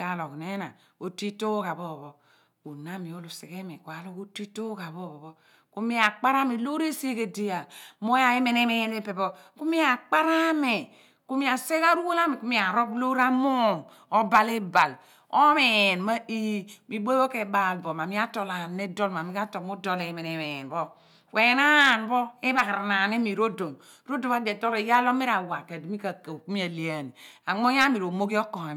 ka loghni ina otu iitugha pho phon pho ku oniin ami usighe imi ku logh otu iitugha phophon pho ku ami akparami loor ebi egbe egbe di yaar iminimiin phi ipe pho ku mi akpara mi ku mi esighe ghan ru wol ami ku mi aroph loor amum obal ibal omiin mo iimo ibue pho po ke bal pho ma mi atolu ni ni dol ma mi ka tol mun dol iminimiin phi ku enaan pho iphagha ranaani imi rodon rodon pha adien toro iyaar lo mi ra wa ku edi mi ka ko ku mi alehaani anmuuny ami re moghi okoony